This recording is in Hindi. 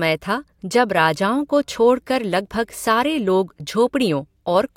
था जब राजाओं को छोडक़र लगभग सारे लोग झोपडियों और